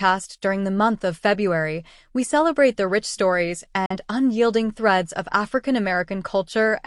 podcast during the month of February, we celebrate the rich stories and unyielding threads of African American culture